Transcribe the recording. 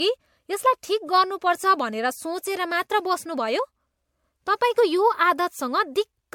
यसलाई ठिक गर्नुपर्छ भनेर सोचेर मात्र बस्नुभयो? तपाईँको यो आदतसँग दिक्क